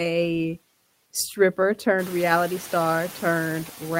a stripper turned reality star turned